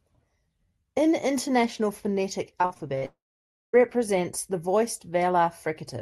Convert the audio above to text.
In International Phonetic Alphabet, represents the voiced velar fricative.